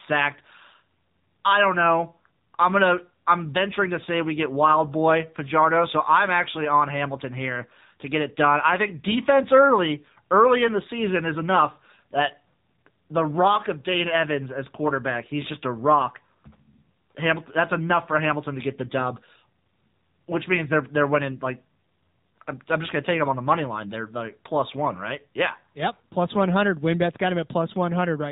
sacked? I don't know. I'm going to. I'm venturing to say we get Wild Boy Fajardo, so I'm actually on Hamilton here to get it done. I think defense early, early in the season, is enough that the rock of Dane Evans as quarterback. He's just a rock. Hamilton. That's enough for Hamilton to get the dub, which means they're they're winning like. I'm, I'm just gonna take them on the money line. They're like plus one, right? Yeah. Yep. Plus one hundred. WynnBET's got him at plus one hundred right